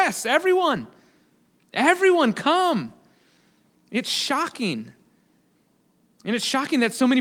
yes, everyone, everyone come. It's shocking. And it's shocking that so many